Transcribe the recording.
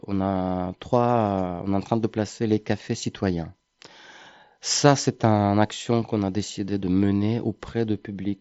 on a trois, euh, on est en train de placer les cafés citoyens. Ça, c'est une action qu'on a décidé de mener auprès de publics